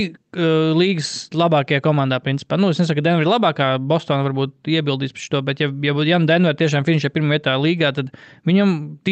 uh, eh, līgas labākajā komandā. Principā. Nu, es nesaku, ka Denver ir labākā, Bostonā varbūt iebildīs par šo, bet, ja, ja, ja Denver tiešām finšē pirmā vietā līgā, tad viņam